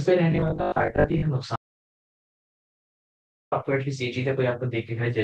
पे रहने वाले का फायदा भी है नुकसान आपको एटलीस्ट ये चीज है कोई आपको देख के घर जज